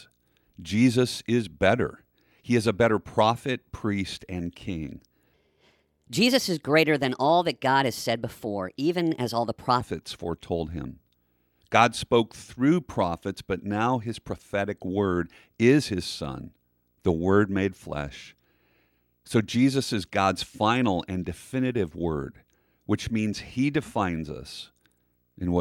Jesus is better. He is a better prophet, priest, and king. Jesus is greater than all that God has said before, even as all the prophets foretold him. God spoke through prophets, but now his prophetic word is his son, the word made flesh. So Jesus is God's final and definitive word, which means he defines us, and what